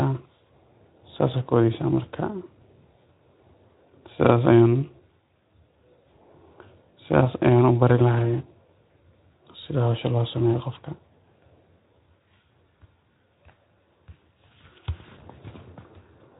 sas aa kuwadeysa marka, sas ayan baari lahay sida howsha loo sameeyo qofkan